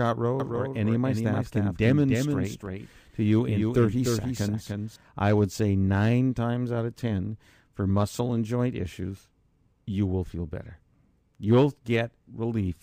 Scott Road, or any of my staff can demonstrate to you in 30 seconds, I would say nine times out of 10 for muscle and joint issues, you will feel better. You'll get relief